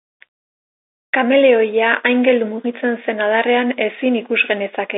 Kameleoia hain geldo mugitzen zen adarrean ezin ikus genezakeela.